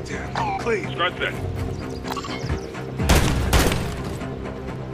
Goddamn, please. Scratch that.